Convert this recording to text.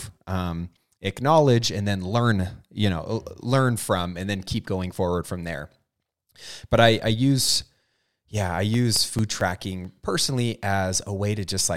um, acknowledge and then learn, you know, uh, learn from and then keep going forward from there. But I, I use, yeah, I use food tracking personally as a way to just